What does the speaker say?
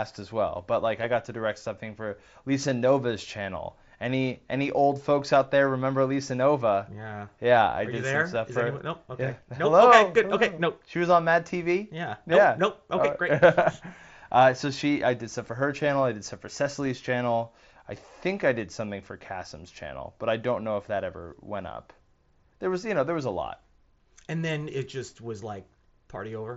as well. But like I got to direct something for Lisa Nova's channel any any old folks out there remember Lisa Nova? Yeah. Yeah, I Are did some stuff Is for. Anyone? Nope. Okay. Yeah. Nope. Hello? Okay. Good. Hello. Okay. Nope. She was on Mad TV. Yeah. Nope. Yeah. Nope. Okay. Uh, great. uh, so she, I did stuff for her channel. I did stuff for Cecily's channel. I think I did something for Kassem's channel, but I don't know if that ever went up. There was, you know, there was a lot. And then it just was like party over.